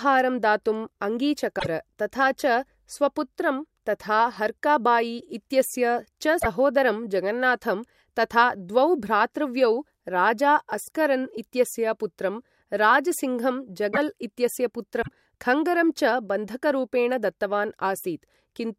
उपहारं दातुं अङ्गीचकार तथा च स्वपुत्रं, तथा हर्का बाई इत्यस्य च सहोदरं जगन्नाथं, तथा द्वौ भ्रातृव्यौ, राजा अस्करन् इत्यस्य पुत्रं राज् सिङ्घं, जगमल् इत्यस्य पुत्रं खङ्गरं च बन्धकरूपेण दत्तवान् आसीत् किन्तु